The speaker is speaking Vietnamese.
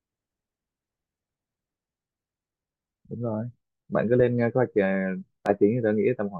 đúng rồi bạn cứ lên à, kế hoạch à, tài chính thì tôi nghĩ tầm khoảng